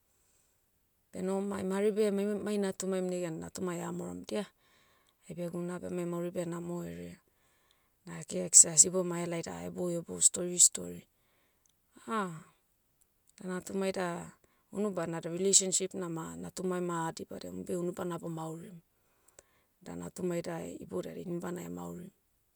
Benom aim- hari beh mai- mai natumaim negan natumai ahmorom dia, aibe guna beh mai mauri beh namo herea. Da geks ah sibomai ahelai da hebou hebou stori stori. Ah, da natumai da, unubana da relationship nama, natumai ma adibadiam umbeh unubana bomaurim. Da natumai da, ibodiai da inibana emaurim.